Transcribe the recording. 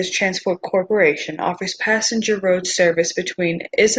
Transport Corporation offers passenger road service between